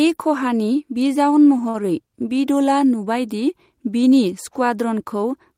खहानि बिजाउन महरै, बिडोलआ नुबाय दि बिनि स्क्वाड्रनखौ